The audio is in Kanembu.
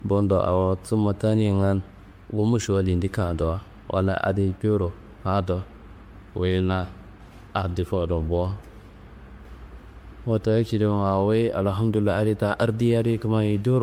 Bundo awo summa taniangan gumbu šuwal yindi kaadowo, walla adi jowuro aa do, wuyi na ardikuwo dowo bo. Wote akedo ma wuyi Alhamdullayi adi ta ardiyi adi Kumayi jowuro